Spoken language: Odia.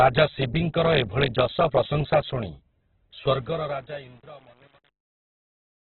ରାଜା ଶିବିଙ୍କର ଏଭଳି ଯଶ ପ୍ରଶଂସା ଶୁଣି, ସ୍ୱର୍ଗର ରାଜା ଇନ୍ଦ୍ର ମନେ ମନେ ବିପଦ ଗଣିଲେ ।